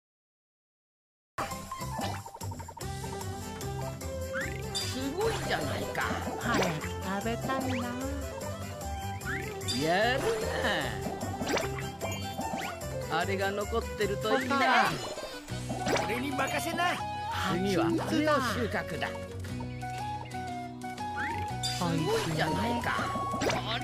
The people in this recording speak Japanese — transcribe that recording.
すごいじゃないか早く食べたいなやるなあれが残ってるといいな俺に任せな次は夏の収穫だすごいじゃないかこ